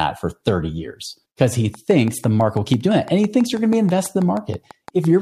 that for 30 years because he thinks the market will keep doing it. And he thinks you're going to be invested in the market. If you're